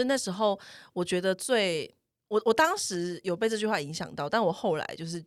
那时候我觉得最我我当时有被这句话影响到，但我后来就是